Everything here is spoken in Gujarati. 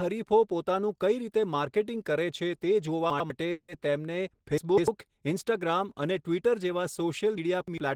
હરિફો પોતાનું કઇ રીતે માર્કેટિંગ કરે છે તે જોવા માટે તેમને ફેસબુક, ઇન્સ્ટાગ્રામ અને ટ્વિટર જેવા સોશિયલ મીડિયા